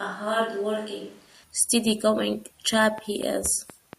hard-working, steady-going chap he is.